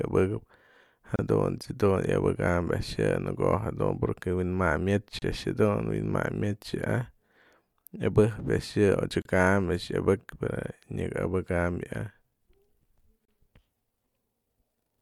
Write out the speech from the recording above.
yëkëbëkëp jadunt's yadun iabëka'am a'ax yë në ko'o jedun porque wi'inmayn myet's a'ax jë dun wi'inmayn myet's yë a'ax iabëjpë a'ax yë odyëka'am a'ax iabëka pero nyëkë abëka'am yë a'ax.